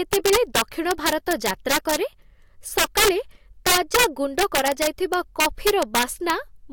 ଯେତେବେଳେ ଦକ୍ଷିଣ ଭାରତ ଯାତ୍ରା କରେ, ସକାଳେ ତାଜା ଗୁଣ୍ଡକରାଯାଇଥିବା କଫିର ବାସ୍ନା